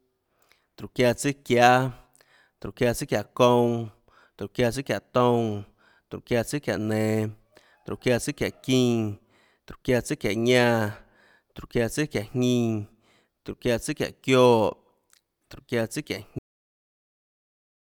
tróhå çiáã tsùâ çiáâ, tróhå çiáã tsùâ çiáhå kounã. tróhå çiáã tsùâ çiáhå toúnâ, tróhå çiáã tsùâ çiáhå nenå, tróhå çiáã tsùâ çiáhå çínã, tróhå çiáã tsùâ çiáhå ñánã, tróhå çiáã tsùâ çiáhå jñínã. tróhå çiáã tsùâ çiáhå çióâ. tróhå çiáã tsùâ çiáhå çiáã